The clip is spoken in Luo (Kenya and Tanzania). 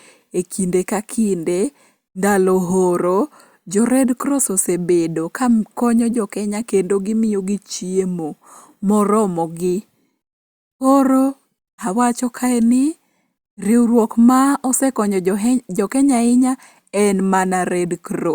e kinde ka kinde ndalo oro, jo red cross osebedo ka konyo jokenya kendo gimiyogi chiemo moromogi. Koro awacho kae ni riwruok ma osekonyo jokenya ahinya en mana red